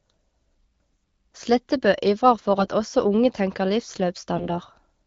Slettebø ivrer for at også unge tenker livsløpsstandard.